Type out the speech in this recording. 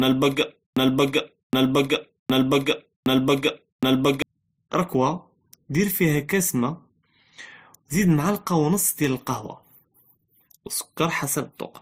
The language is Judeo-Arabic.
רקוה، דיר פיהא כאס מא، זיד מעַלְק וְנֻס דיאל לקהוה، וסכּר חסב דוק،